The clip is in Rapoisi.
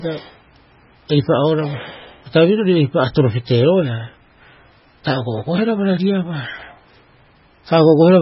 eipa'ooraba, bo tabirirori eipa atoro piteeroeaa, ta ogo'ogoehara barariabaa. Ta ogo'ogoehara